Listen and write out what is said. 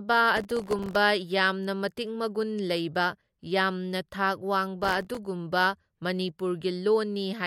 ꯑꯗꯨꯒꯨꯝꯕ ꯌꯥꯝꯅ ꯃꯇꯤꯛ ꯃꯒꯨꯟ ꯂꯩꯕ ꯌꯥꯝꯅ ꯊꯥꯛ ꯋꯥꯡꯕ ꯑꯗꯨꯒꯨꯝꯕ ꯃꯅꯤꯄꯨꯔꯒꯤ ꯂꯣꯟꯅꯤ